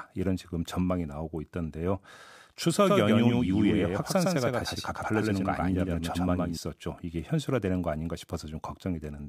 이런 지금 전망이 나오고 있던데요. 추석 연휴 이후에 확산세가 다시 가팔려지는 거 아니냐라는 전망이 있었죠. 이게 현실화되는 거 아닌가 싶어서 좀 걱정이